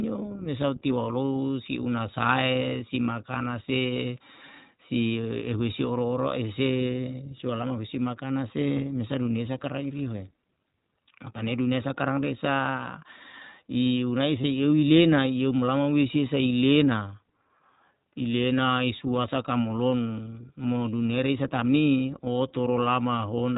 yo, mesa tiwalou si unasae si makana se, si ehuwesi oro oro eise, siwalama si makana se, mesa duniyai sekarang iriyohe. tanei duniyai sekarang re sa inuai sei leu ilena ieu olama ise sai lena, iline si suasa kamolon mo duniyai resa tam ni, oto rolama, honda